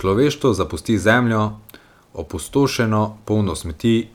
Človeštvo zapusti Zemljo, opustošeno, polno smeti,